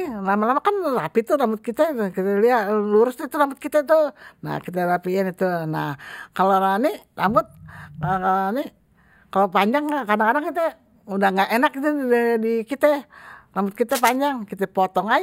lama lama kan rapih tuh rambut kite lurus deh tuh rambut kite, nah kite rapihin kalo rambut kalo panjang rambut kite udah engga enak dikite rambutu kite panjang kite potong